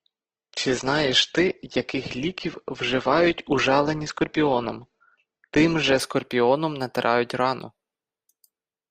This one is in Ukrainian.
Чи знаєш ти, яких ліків вживають ужалені скорпіоном? Тим же скорпіоном натирають рану.